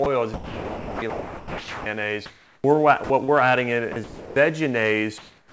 oils if you go and get the regular conventional mayonnaise. We're, what we're adding in is Vegenaise